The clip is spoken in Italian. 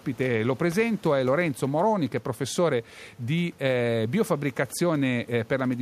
ospite, lo presento, è Lorenzo Moroni che è professore di eh, biofabbricazione eh, per la